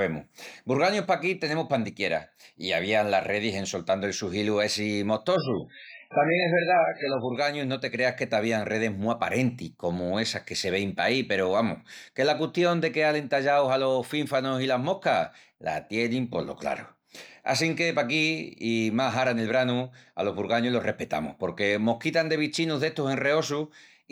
sabemus! Burgañus paquí tenemus pandiquiera. I avian las redis en soltandu el su hilu essi mostosu. Tamién es verdá que los burgañus no te creas que t'avían redis mu aparentis comu essas que se vein paí peru, amus, que la custión de queal entallaus alos fínfanus i las moscas la tienin polo craru. Assínque paquí, i más ara nel branu, alos burgañus los respetamus porque mos quitan de bichinus d'estus enreosus i